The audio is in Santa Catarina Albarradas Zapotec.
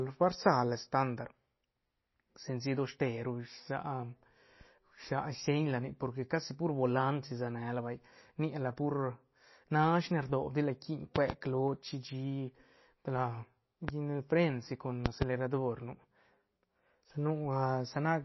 ba rsa ra estandar sensi dosh teru ish sieñ la nic porque casi pur boland si se ne la vay ni la pur nash ne rdoob ti kin cue cloch shi- shi gin frensi con acelerador nu sa nu a sa nac